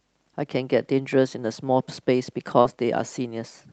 I can get dangerous in a small space because they are seniors